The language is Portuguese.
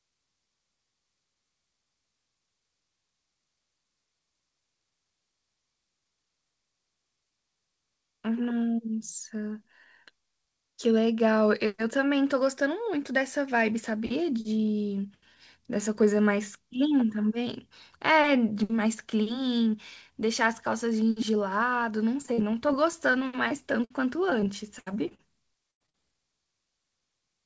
Nossa, que legal. Eu eu também tô gostando muito dessa vibe, sabia? De Dessa coisa mais clean também. É, de mais clean, deixar as calças jeans de lado, não sei. Não tô gostando mais tanto quanto antes, sabe?